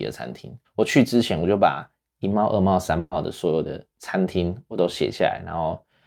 的餐厅。我去之前，我就把一帽、二帽、三帽的所有的餐厅我都写下来，然后